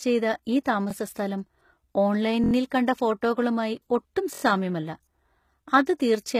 ചെയ്ത ഈ താമസസ്ഥലം ഓൺലൈനിൽ കണ്ട ഫോട്ടോകളുമായി ഒട്ടും സാമ്യമല്ല, അത് തീർച്ചയായും